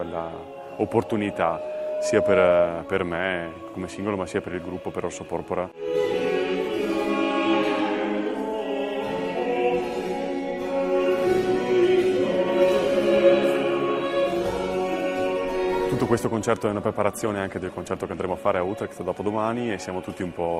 bella opportunità sia per, per me come singolo ma sia per il gruppo, per Orso Porpora. Tutto questo concerto è una preparazione anche del concerto che andremo a fare a Utrecht dopodomani e siamo tutti un po'